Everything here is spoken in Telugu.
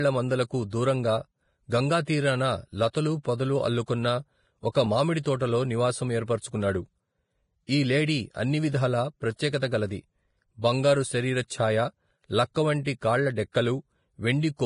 మందలకు, దూరంగా గంగాతీరాన లతలూ పొదలూ అల్లుకొన్న ఒక మామిడితోటలో నివాసం ఏర్పరచుకున్నాడు ఈ లేడి అన్నివిధాలా ప్రత్యేకత గలది బంగారు శరీరఛ్చాయ లక్కవంటి కాళ్లడెక్కలు వెండికొమ్ములు